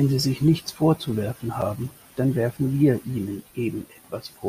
Sie sich nichts vorzuwerfen haben, dann werfen wir Ihnen eben etwas vor.